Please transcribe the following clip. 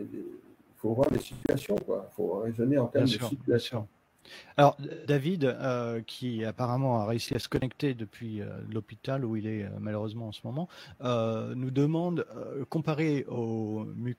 Il faut voir les situations, Il faut raisonner en termes de situations. Alors, David, euh, qui apparemment a réussi à se connecter depuis euh, l'hôpital où il est euh, malheureusement en ce moment, nous demande, comparé aux